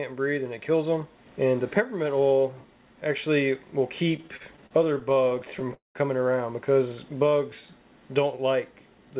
breathe and it kills them. And the peppermint oil actually will keep other bugs from coming around because bugs don't like the